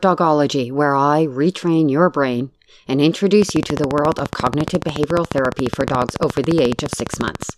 Dogology, where I retrain your brain and introduce you to the world of cognitive behavioral therapy for dogs over the age of six months.